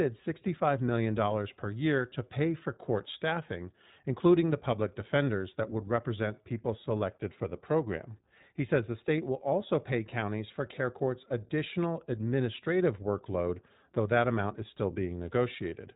$65 million per year to pay for court staffing, including the public defenders that would represent people selected for the program. He says the state will also pay counties for care courts' additional administrative workload, though that amount is still being negotiated.